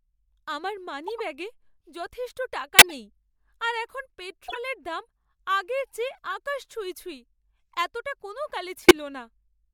আমার মানিব্যাগে যথেষ্ট টাকা নেই আর এখন পেট্রোলের দাম আগের চেয়ে আকাশ ছুঁই ছুঁই, এতটা কোনোকালে ছিল না।